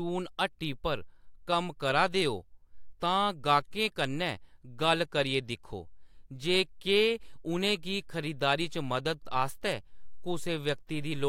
हट्टी पर कम्म करा दे ओ, तां गाह्‌‌कें कन्नै गल्ल करियै दिक्खो जे केह्‌‌ उʼनेंगी खरीदारी च मदद आस्तै कुसै व्यक्ति दी